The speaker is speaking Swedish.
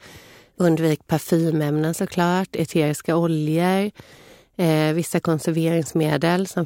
Undvik parfymämnen såklart, eteriska oljor, eh, vissa konserveringsmedel som